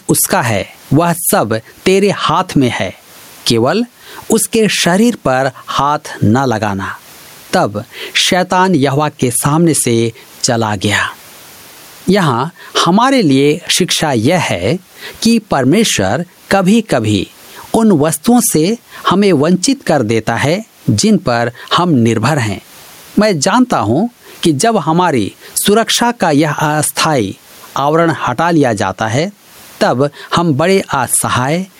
उसका है वह सब तेरे हाथ में है केवल उसके शरीर पर हाथ न लगाना तब शैतान यहवा के सामने से चला गया यहाँ हमारे लिए शिक्षा यह है कि परमेश्वर कभी कभी उन वस्तुओं से हमें वंचित कर देता है जिन पर हम निर्भर हैं मैं जानता हूं कि जब हमारी सुरक्षा का यह अस्थाई आवरण हटा लिया जाता है तब हम बड़े असहाय